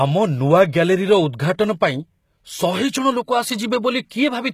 ଆମ ନୂଆ ଗ୍ୟାଲେରୀର ଉଦ୍‌ଘାଟନ ପାଇଁ ୧୦୦ ଜଣ ଲୋକ ଆସିଯିବେ ବୋଲି କିଏ ଭାବିଥିବ?